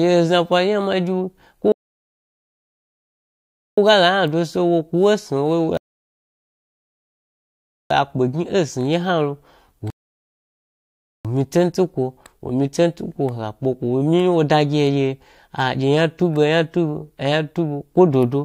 ɗye he za fna ɗye ma de wayi, ko wo gala ynado’ se wok u esni woga kpe egni esnihna toɗye hnalo, wo myi tsen tsi ku’o wo myitsentsi ku’o hega kpeko wo nyiye wo da gihe dye a-ɗye eyna tu’ ɓe, eyna tu be tu’ be, kododo